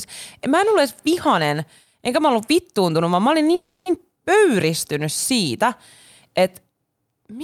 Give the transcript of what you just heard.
mä en ollut edes vihanen, enkä mä ollut vittuuntunut, vaan mä olin niin pöyristynyt siitä, että